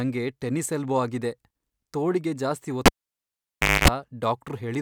ನಂಗೆ tennis elbow ಆಗಿದೆ, ತೋಳಿಗೆ ಜಾಸ್ತಿ ಡಾಕ್ಟ್ರು ಹೇಳಿದಾರೆ.